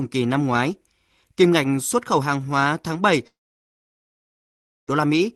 kỳ năm ngoái. Kim ngạch xuất khẩu hàng hóa tháng 7 đô la Mỹ.